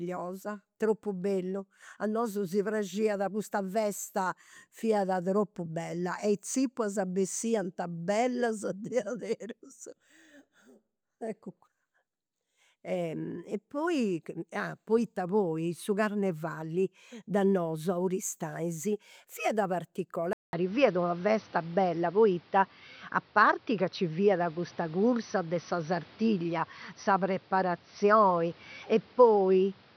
meravilliosa, tropu bellu. A nosu si praxiat custa festa, fiat tropu bella e is zipulas bessiant bellas diaderus. Eccu qua. E poi, poita poi su carnevali da nosu, a Aristanis, fiat particolari, fiat una festa bella poita, a parti fiat custa cursa de sa sartiglia, sa preparazioni e poi